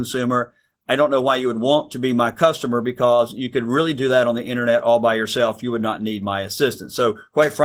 Consumer, I don't know why you would want to be my customer because you could really do that on the internet all by yourself. You would not need my assistance. So quite